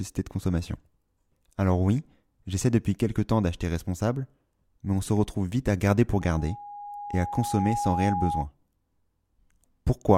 société de consommation. Alors oui, j'essaie depuis quelque temps d'acheter responsable, mais on se retrouve vite à garder pour garder et à consommer sans réel besoin. Pourquoi